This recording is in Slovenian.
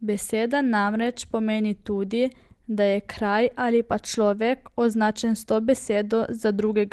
Beseda namreč pomeni tudi, da je kraj ali pa človek, označen s to besedo, za drugega